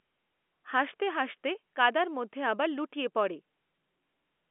হাসতে হাসতে কাদার মধ্যে আবার লুটিয়ে পড়ে।